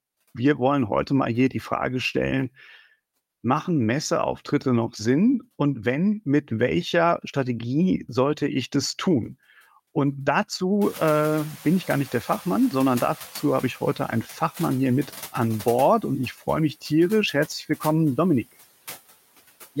wir wollen heute mal hier die Frage stellen, machen Messeauftritte noch Sinn und wenn, mit welcher Strategie sollte ich das tun? Und dazu äh, bin ich gar nicht der Fachmann, sondern dazu habe ich heute einen Fachmann hier mit an Bord und ich freue mich tierisch. Herzlich willkommen, Dominik.